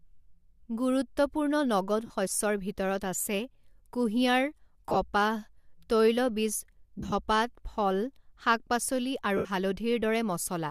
গুৰুত্বপূৰ্ণ নগদ শস্যৰ ভিতৰত আছে কুঁহিয়াৰ কপাহ তৈলবীজ ধপাত ফল শাক পাচলি আৰু হালধিৰ দৰে মচলা।